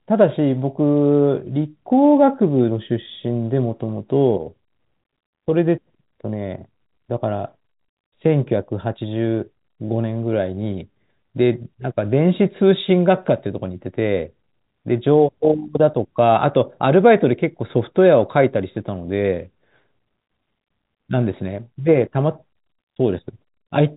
ただし、僕、理工学部の出身で、もともと、それで、えっとね、だから、1985年ぐらいに、で、なんか電子通信学科っていうところに行ってて、で、情報だとか、あと、アルバイトで結構ソフトウェアを書いたりしてたので、なんですね。で、たま、そうです。